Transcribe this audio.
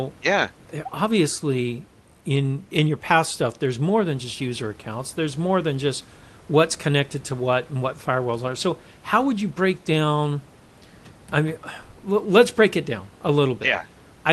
yeah, obviously in in your past stuff, there's more than just user accounts. There's more than just what's connected to what and what firewalls are. So how would you break down? I mean, let's break it down a little bit. Yeah, I've